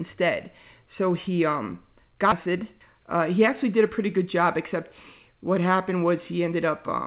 instead. So he um, got acid. Uh, he actually did a pretty good job, except what happened was he ended up um,